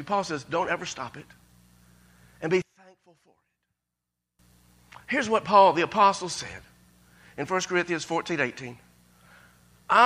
Paul says, don't ever stop it and be thankful for it. Here's what Paul the Apostle said in 1 Corinthians 14 18.